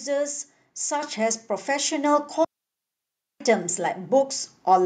uses such as professional courses items like books or